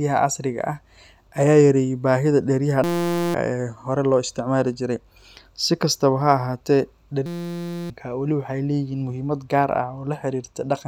dheryaha casriga ah ayaa yareeyey baahida dheryaha ee hore loo isticmaali jiray. Si kastaba ha ahaatee, dheryaha dhaqanka wali waxay leeyihiin muhiimad gaar ah oo la xiriirta